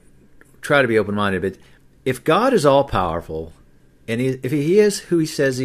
try to be open minded but if god is all powerful and he, if he is who he says